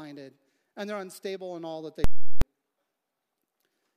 minded, and they're unstable in all that they